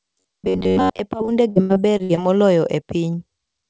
Bende ma e paw ndege maberie moloyo e piny?